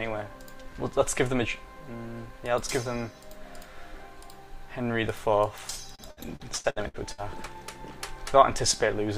anyway. Well, let's give them a... Mm, yeah, let's give them Henry the Fourth and send them into attack. I don't anticipate losing,